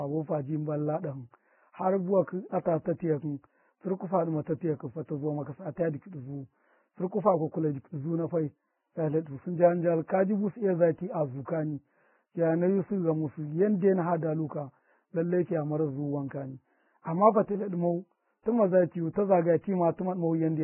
fa mbalala dahṫ harata tatiyakṫ fata zuwa makasa ata dṫkuṫdṫ zu tsṫrku fa kwakwula dṫkwṫdi zu nafai fa tladu sṫ njal k abuse za ti a zu kani fiya naya ghamusu yanda e fada lu amma fata tladṫ mau tṫma za tṫu la zaga ti ma tṫma dṫma fu yanda